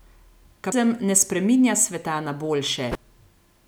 Kapitalizem ne spreminja sveta na boljše!